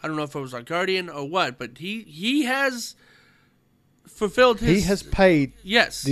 I don't know if it was our guardian or what, but he he has fulfilled his. He has paid yes the